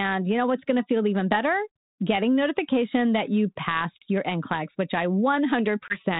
And you know what's going to feel even better? Getting notification that you passed your NCLEX, which I 100%